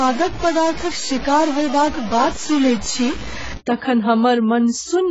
मादक पदार्थक शिकार होयबाक बात सुनैत छी तखन हमर मन सुन्न